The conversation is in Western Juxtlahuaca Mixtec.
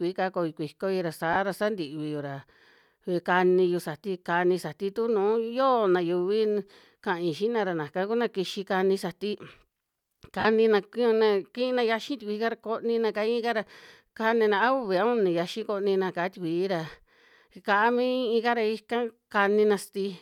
tikui'ka koi kuikoi ra saa ra sa ntiviyu ra, vi kaniyu sati, kani sati tu nuu yoona yuví kai xiina ra naka kuna kixi kani satii kanina, kiuna kiina yiaxi tikui'ka ra konina kaa i'ínka ra kanina a uvi, a uni yiaxi konina kaa tikui ra, kaa mi i'ín ika ra ikan kanina sati,